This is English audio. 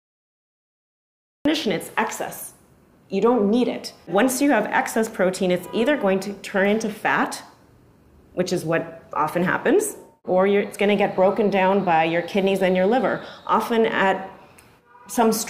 muscle. definition, it's excess. You don't need it. Once you have excess protein, it's either going to turn into fat, which is what often happens, or it's going to get broken down by your kidneys and your liver, often at some